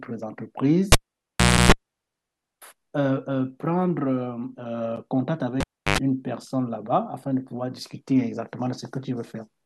d'autres entreprises euh, euh, prendre euh, euh, contact avec une personne là-bas afin de pouvoir discuter exactement de ce que tu veux faire.